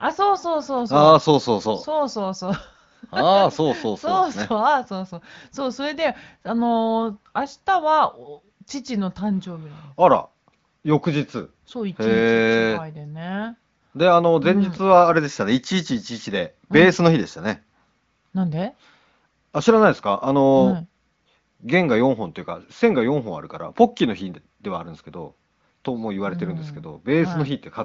あそうそうそうそうあそうそうそうそうそうそうああそうそうそう、そうそああそうそうそうそれであのー、明日は父の誕生日あら翌日そう一日違いでねであの前日はあれでしたね、うん、1111でベースの日でしたね、うん、なんであ知らないですかあのー、うん、弦が4本というか線が4本あるからポッキーの日ではあるんですけどとも言われてるんですけど、ベースの日って勝